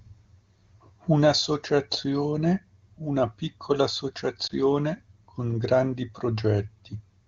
Una associazione, una piccola associazione, con grandi progetti.